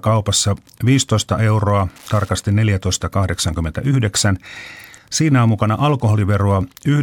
kaupassa 15 euroa, tarkasti 14,89. Siinä on mukana alkoholiveroa